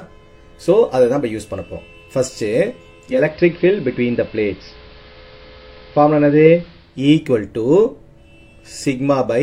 so அதை தான் நம்ம யூஸ் பண்ண போகிறோம் first electric field between the plates form என்னது ஈக்குவல் டு சிக்மா பை